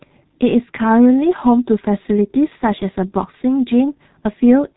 IT is currently home to facilities such as A boxing gym A field